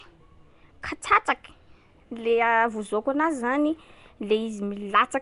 katsatsaky. Le avozoako anazy zany, le izy milatsaky